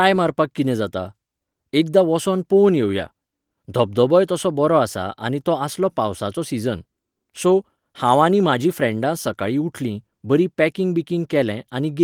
Try मारपाक कितें जाता? एकदां वोसोन पोवन येवया. धबधबोय तसो बरो आसा आनी तो आसलो पावसाचो सिजन. सो ,हांव आनी म्हाजी फ्रँडां सकाळीं उठलीं, बरीं पॅकिंग बिकिंग केलें आनी